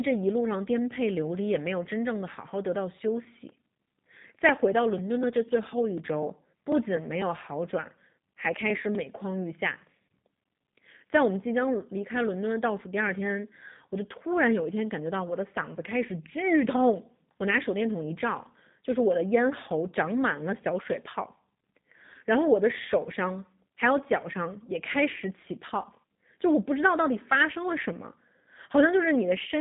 这一路上颠沛流离，也没有真正的好好得到休息。在回到伦敦的这最后一周，不仅没有好转，还开始每况愈下。在我们即将离开伦敦的倒数第二天，我就突然有一天感觉到我的嗓子开始剧痛，我拿手电筒一照，就是我的咽喉长满了小水泡，然后我的手上。还有脚上也开始起泡，就我不知道到底发生了什么，好像就是你的身